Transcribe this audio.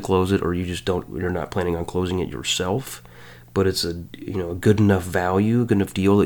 close it or you just don't you're not planning on closing it yourself but it's a you know a good enough value good enough deal that